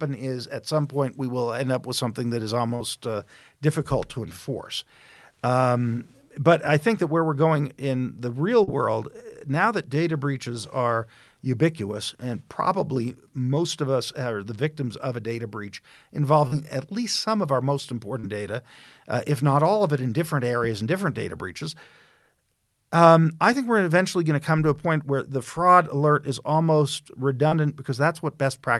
is at some point we will end up with something that is almost uh, difficult to enforce. Um, but I think that where we're going in the real world now that data breaches are ubiquitous, and probably most of us are the victims of a data breach involving at least some of our most important data, uh, if not all of it, in different areas and different data breaches. Um, I think we're eventually going to come to a point where the fraud alert is almost redundant because that's what best practice